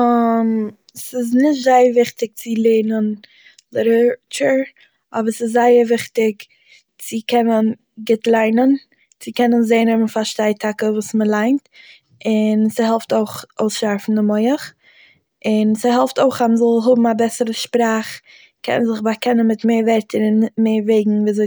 ס'איז נישט זייער וויכטיג צו לערנען ליטעראטשור, אבער ס'איז זייער וויכטיג צו קענען גוט ליינען, צו קענען זעהן אויב מ'פארשטייט טאקע וואס מ'ליינט און, ס'העלפט אויך אויסשארפן די מח, און ס'העלפט אויך אז מ'זאל האבן א בעסערע שפראך קענען זיך באקענען מיט מער ווערטער און מער וועגן וויאזוי